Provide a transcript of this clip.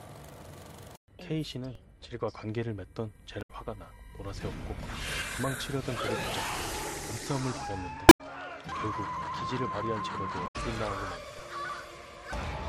케이 씨는 질과 관계를 맺던 제라드에게 화가 나 놀아세웠고 도망치려던 그를 보자 몸싸움을 벌였는데 결국 기지를 발휘한 제라드에게 죽인다하고말했다